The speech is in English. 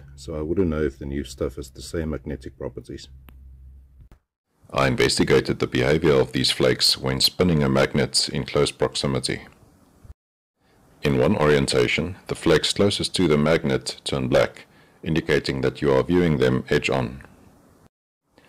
so I wouldn't know if the new stuff has the same magnetic properties. I investigated the behavior of these flakes when spinning a magnet in close proximity. In one orientation, the flakes closest to the magnet turn black, indicating that you are viewing them edge on